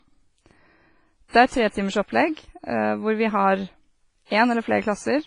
Det er et tretimersopplegg, hvor vi har én eller fler klasser.